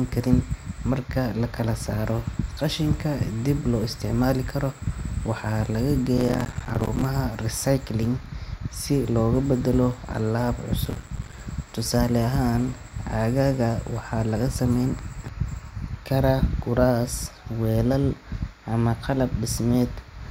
karin. Marka la kala saaro, qashinka dib loo isticmaali karo waxaa lagu geeyaa xarumaha recycling si loogu beddelo alaab cusub. Tusaale ahaan, caagagga waxaa laga samayn karaa kuraas, weelal ama qalab dhismeed.